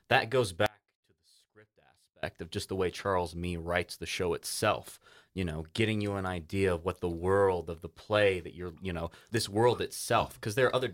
that goes back aspect of just the way Charles Mee writes the show itself. You know, getting you an idea of what the world of the play that you're, you know, this world itself, because there are other